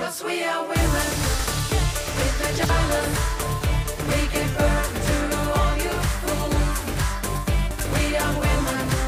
Cause we are women With vaginas